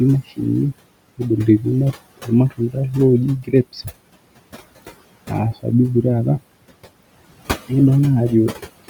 mashinini nikidolt etii irmatunda oji grapes asabibu taata nikidol taajo